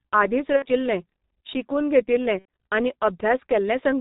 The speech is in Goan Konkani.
आदींच रचिल्लें, शिकून घेतिल्लें आनी अभ्यास केल्लें संगीत.